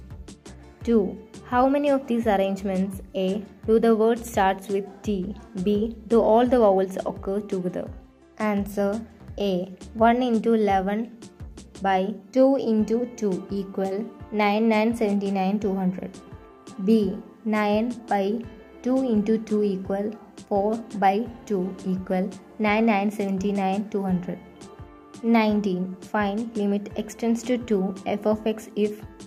2. How many of these arrangements A. Do the word starts with T? B. Do all the vowels occur together? Answer A. 1 into 11 by 2 into 2 equal 9979200. B 9 by 2 into 2 equal 4 by 2 equal 9979200. 19. Find limit x tends to 2 f of x if